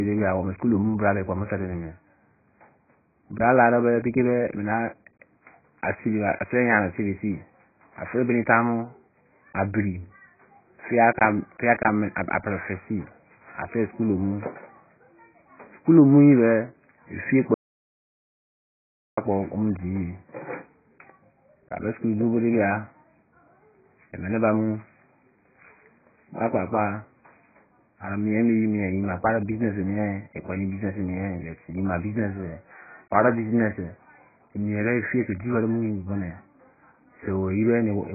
seriah awou school mu ekpo set deh bra la de beh as si siri deh bra la de beh as si ri si afuru bimi taimo abiri afie pere fei sin al sei school mu school mu beh effie kpo kpo eneme di emene ba mu kpa kpa nwe ye mie kpo business mien ye aru business eniye me ifie fee di bu so iye